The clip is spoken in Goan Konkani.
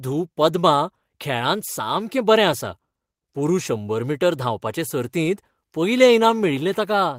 धूव पद्मा खेळांत सामकें बरें आसा. पोरूं शंबर मीटर धांवपाचें सर्तींत पयलें इनाम मेळिल्लें ताका,